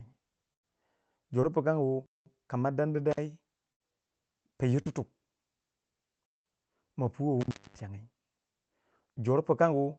jor pu kangyu kama dandidai pu yututu gunu ma puwi wungu bachangyi. jor pu kangu